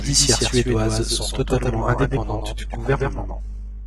judiciaires suédoises sont totalement indépendantes du gouvernement.